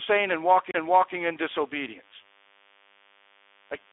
insane and walking in disobedience. Like,